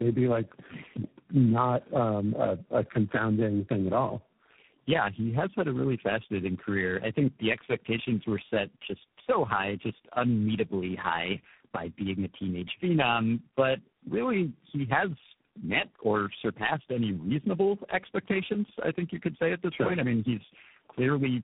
maybe like not um, a, a confounding thing at all. Yeah, he has had a really fascinating career. I think the expectations were set just so high, just unmeetably high by being a teenage phenom, but really he has met or surpassed any reasonable expectations, I think you could say at this sure. point. I mean, he's clearly